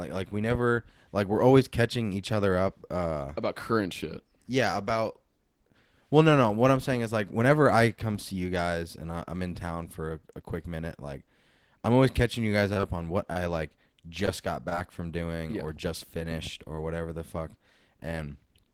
Like, like we never. Like, we're always catching each other up. Uh, About current shit yeah, about. Well, no, no. What I'm saying is like whenever I come see you guys and I, am in town for a, a, quick minute, like I'm always catching you guys up on what I like just got back from doing yeah. or just finished or whatever the fuck, and